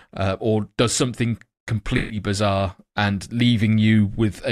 uh, or does something completely bizarre and leaving you with a,